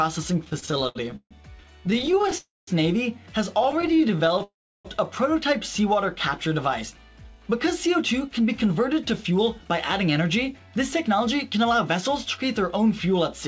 processing facility. The US Navy has already developed a prototype seawater capture device. Because CO2 can be converted to fuel by adding energy, this technology can allow vessels to create their own fuel at